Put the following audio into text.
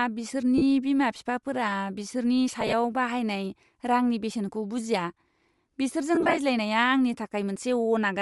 बिसोरनि बिमा बिफाफोरा बिसोरनि सायाव बाहायनाय रांनि बेसेनखौ बुजिया, बिसोरजों रायज्लायनाया आंनि थाखाय मोनसे अनागारि!